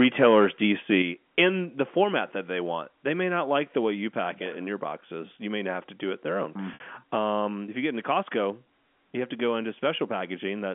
retailers DC in the format that they want. They may not like the way you pack it in your boxes. You may have to do it their own. Mm. Um, if you get into Costco, you have to go into special packaging that